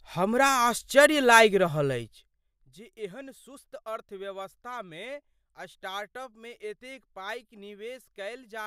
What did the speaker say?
हमरा आश्चर्य लागि रहल अछि जे एहन सुस्त अर्थव्यवस्थामे स्टार्टअपमे एतेक पाइ निवेश कयल जा